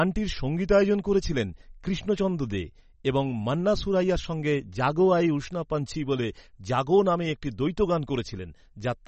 গানটির সঙ্গীতায়োজন করেছিলেন কৃষ্ণচন্দ্র দে এবং মান্না সুরাইয়ার সঙ্গে ‘জাগো আয়ে উষা পঞ্চি বলে জাগো’ নামে একটি দ্বৈত গান গেয়েছিলেন যা